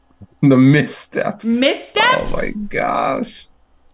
The missteps. Missteps? Oh my gosh.